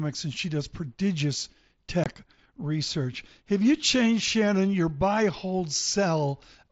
and she does prodigious tech research. Have you changed, Shannon, your buy, hold, sell